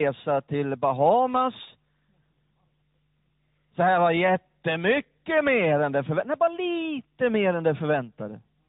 resa till Bahamas. Så här var jättemycket mer än det förväntade. Nej, bara lite mer än det förväntade.